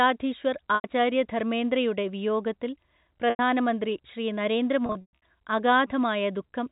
പീതാധീശ്വർ ആചാര്യ ധർമേന്ദ്രയുടെ വിയോഗത്തിൽ പ്രധാനമന്ത്രി ശ്രീ നരേന്ദ്ര മോദി അഗാധമായ ദുഃഖം